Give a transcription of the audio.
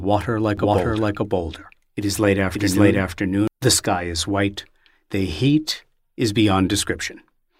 water like a boulder. It is late afternoon. The sky is white. The heat is beyond description.